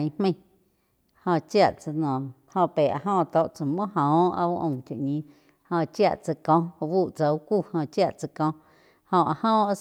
íh main joh chía tsá noh jo pe áh joh tó chá muo óh áh úh aum chá ñih joh chía tsá coh úh bu tsá úh cúh óh chia tsá coh jóh áh joh